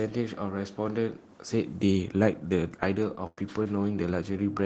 percentage of respondents said they like the idea of people knowing the luxury brands